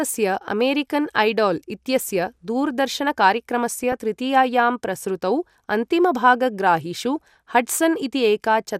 American Idol इत्यस्य दूरदर्शन कार्यक्रमस्य तृतीयायां प्रसृतौ अन्तिमभाग ग्राहिषु हड्सन् इति एका